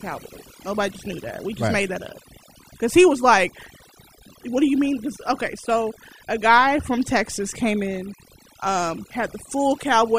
cowboys. Nobody just knew that. We just right. made that up. Because he was like, "What do you mean?" Because okay, so a guy from Texas came in, um, had the full cowboy